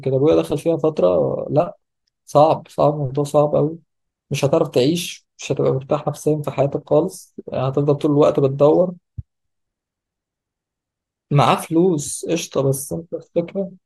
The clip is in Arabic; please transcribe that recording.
وكده ابويا دخل فيها فتره لا صعب صعب الموضوع صعب قوي مش هتعرف تعيش مش هتبقى مرتاح نفسيا في حياتك خالص هتفضل طول الوقت بتدور معاه فلوس قشطه بس انت الفكره